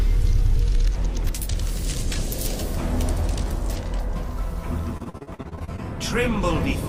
tremble before